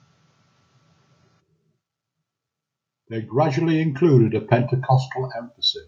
They gradually included a pentecostal emphasis.